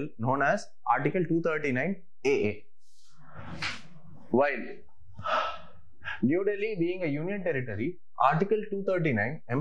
known as Article 239 AA. While New Delhi being a union territory, Article 239